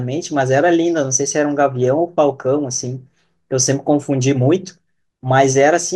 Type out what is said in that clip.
exatamente, mas era linda, não sei se era um gavião ou falcão assim. Eu sempre confundi muito. Mas era assim,